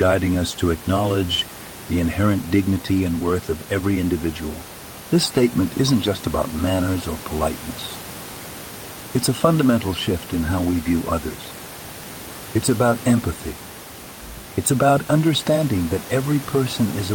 guiding us to acknowledge the inherent dignity and worth of every individual, this statement isn't just about manners or politeness. It's a fundamental shift in how we view others. It's about empathy. It's about understanding that every person is a